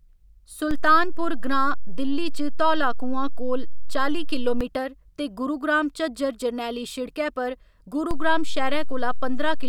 सुल्तानपुर ग्रांऽ दिल्ली च धौला कुंआ कोला चाली किलोमीटर ते गुरुग्राम झज्जर जरनैली शिड़कै पर गुरुग्राम शैह्‌रै कोला पंदरां